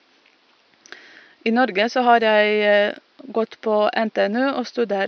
I Norge så har jeg gått på NTNU og studert